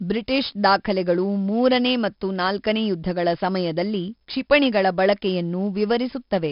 British ದಾಖಲೆಗಳು ಮೂರನೇ ಮತ್ತು ನಾಲ್ಕನೇ ಯುದ್ಧಗಳ ಸಮಯದಲ್ಲಿ ಕ್ಷಿಪಣಿಗಳ ಬಳಕೆಯನ್ನು ವಿವರಿಸುತ್ತವೆ.